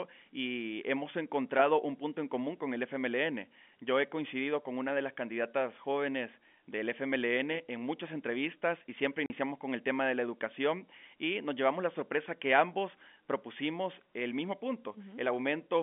y hemos encontrado un punto en común con el FMLN. Yo he coincidido con una de las candidatas jóvenes del FMLN en muchas entrevistas y siempre iniciamos con el tema de la educación y nos llevamos la sorpresa que ambos propusimos el mismo punto, el aumento